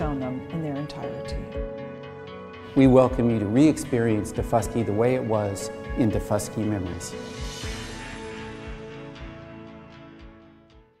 shown them in their entirety. We welcome you to re-experience Daufuskie the way it was in Daufuskie Memories.